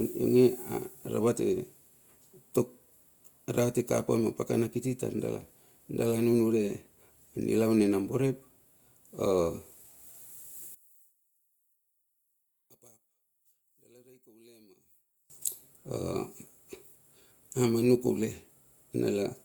ionge aravate. tok, arate kapa ma pakana kiti tar dala, dala nunure a nilaun nina bore, ap apap. Dala rei kaule ma manu kaule. na la.